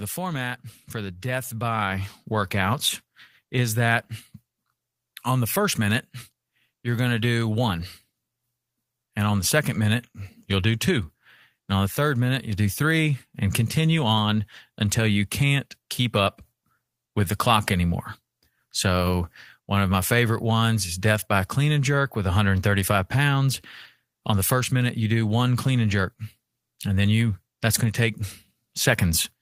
the format for the death by workouts is that on the first minute, you're going to do one. And on the second minute, you'll do two. And on the third minute, you do three and continue on until you can't keep up with the clock anymore. So, one of my favorite ones is death by clean and jerk with 135 pounds. On the first minute, you do one clean and jerk. And then you, that's going to take seconds.